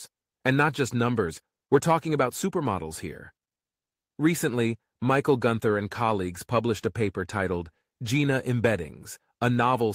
And not just numbers, we're talking about supermodels here. Recently, Michael Günther and colleagues published a paper titled Jina Embeddings, a novel